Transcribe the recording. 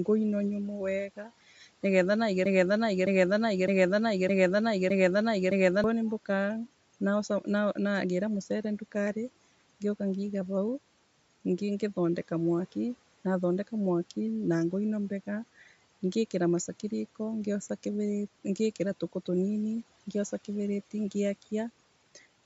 ngu ino nyumu weega nigetha naigirira Koguo ni mbukaga nagira mucere ndukari ngiuka ngiga vau ngithondeka mwaki. Nathondeka mwaki na nguu ino mbega, ngikira macaki riko ngioco kiririti ngikira tuku tunini, ngioca kiviriti ngiakia,